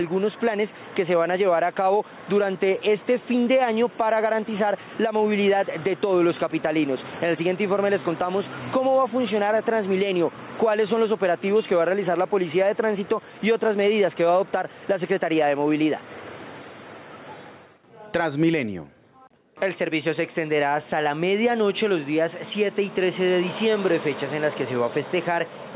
algunos planes que se van a llevar a cabo durante este fin de año para garantizar la movilidad de todos los capitalinos. En el siguiente informe les contamos cómo va a funcionar Transmilenio, cuáles son los operativos que va a realizar la Policía de Tránsito y otras medidas que va a adoptar la Secretaría de Movilidad. Transmilenio el servicio se extenderá hasta la medianoche los días 7 y 13 de diciembre, fechas en las que se va a festejar